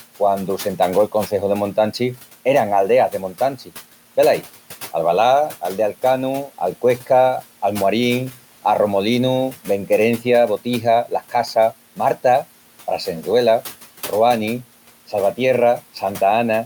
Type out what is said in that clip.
quandu s'entangó'l Conceju de Montanchi, eran aldeas de Montanchi. Velaí: Albalá, Aldealcanu, Alcuesca, Almuarín, Arromolinus, Benquerencia, Botija, Las Casas, Marta, Prasençuela, Ruanis, Salvatierra, Santa Ana,